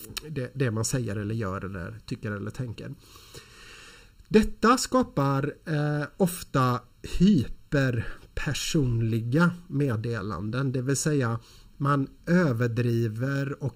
det, man säger eller gör eller tycker eller tänker. Detta skapar ofta hyperpersonliga meddelanden, det vill säga man överdriver och